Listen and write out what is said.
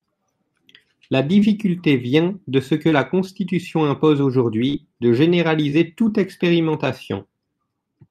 La difficulté vient de ce que la Constitution impose aujourd’hui de généraliser toute expérimentation.